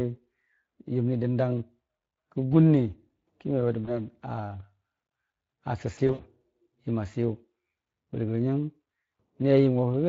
yəmni dəndang a səsiyʊ yəm a siyʊ, bərigərə nyang niayəm go kəgə